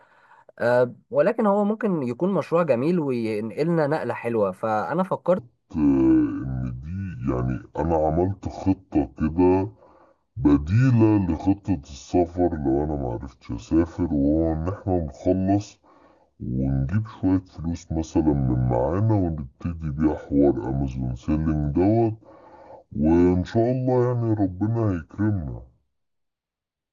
آه، ولكن هو ممكن يكون مشروع جميل وينقلنا نقلة حلوة فأنا فكرت آه، إن دي يعني أنا عملت خطة كده بديلة لخطة السفر لو أنا معرفتش أسافر وهو إن إحنا نخلص ونجيب شوية فلوس مثلا من معانا ونبتدي بيها حوار أمازون سيلينج دوت وإن شاء الله يعني ربنا هيكرمنا